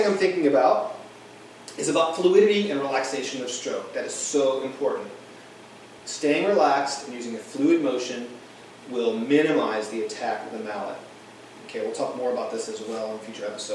I'm thinking about is about fluidity and relaxation of stroke. That is so important. Staying relaxed and using a fluid motion will minimize the attack of the mallet. Okay, we'll talk more about this as well in future episodes,